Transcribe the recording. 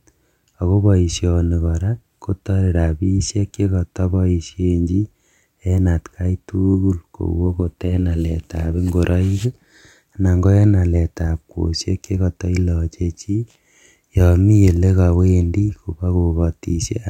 ako boisioni koraa kotore rabisiek chekotoboisien en atkaitugul kou okot en aletab ingoroik ii anan ko en aletab kwosiek chekotoloche chi yon mi ole kowendi